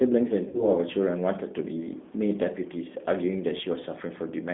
siblings and of her children wanted to be made deputies arguing that she was suffering from